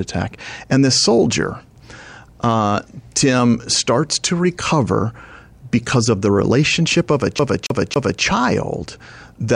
attack. And this soldier, uh, Tim, starts to recover because of the relationship of a child that